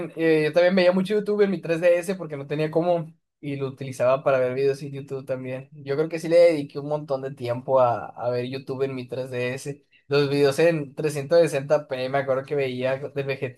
eh, yo también veía mucho YouTube en mi tres D S porque no tenía cómo y lo utilizaba para ver videos en YouTube también. Yo creo que sí le dediqué un montón de tiempo a, a ver YouTube en mi tres D S Los videos en trescientos sesenta p me acuerdo que veía de Vegetita